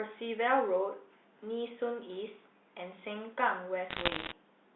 Percival Road Nee Soon East and Sengkang West Way